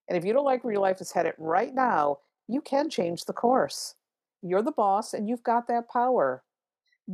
And if you don't like where your life is headed right now, you can change the course. You're the boss and you've got that power.